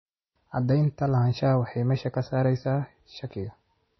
Cadaynta lahaanshaha waxay meesha ka saaraysaa shakiga.